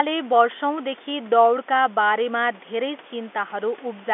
वर्षौँदेखि दौडका बारेमा धेरै चिन्ताहरू